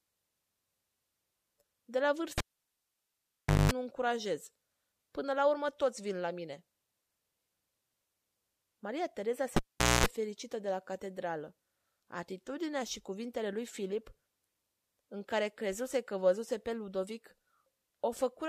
De la vârsta nu încurajez. Până la urmă toți vin la mine. Maria Tereza se fericită de la catedrală. Atitudinea și cuvintele lui Filip, în care crezuse că văzuse pe Ludovic, o făcură